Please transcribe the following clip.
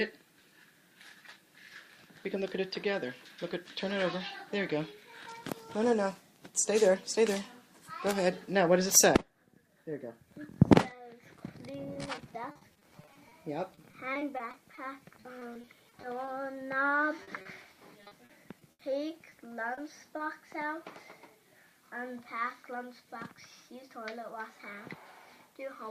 it. We can look at it together. Look at, turn it over. There you go. No, no, no. Stay there. Stay there. Go ahead. Now, what does it say? There you go. It says clean up desk. Yep. Hang backpack on doorknob. Take lunchbox out unpack lunchbox, use toilet, wash hands, do